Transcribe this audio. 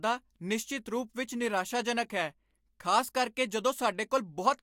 ਵਾਧਾ ਨਿਸ਼ਚਿਤ ਰੂਪ ਵਿੱਚ ਨਿਰਾਸ਼ਾਜਨਕ ਹੈ, ਖ਼ਾਸ ਕਰਕੇ ਜਦੋਂ ਸਾਡੇ ਕੋਲ ਬਹੁਤ